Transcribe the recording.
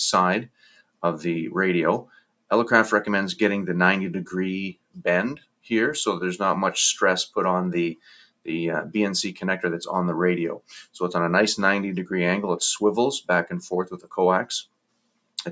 side of the radio. Elecraft recommends getting the 90 degree bend here, so there's not much stress put on the the uh, BNC connector that's on the radio. So it's on a nice 90 degree angle. It swivels back and forth with a coax